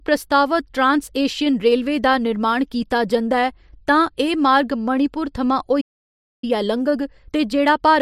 प्रस्तावत trans Asian railway दा निर्माण कीता जंदा ऐ, तां एह्‌‌ मार्ग मणिपुर थमां होइयै लंघग ते जेह्‌‌ड़ा भारत